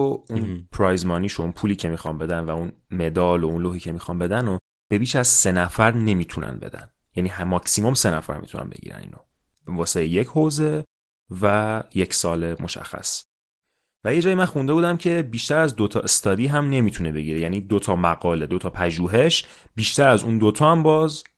رو اون پرایز مانیش و اون پولی که میخوام بدن و اون مدال و اون لوحی که میخوام بدن و به بیش از سه نفر نمیتونن بدن یعنی هم ماکسیموم سه نفر میتونن بگیرن اینو واسه یک حوزه و یک سال مشخص و یه جایی من خونده بودم که بیشتر از دوتا استادی هم نمیتونه بگیره یعنی دوتا مقاله دوتا پژوهش بیشتر از اون دوتا هم باز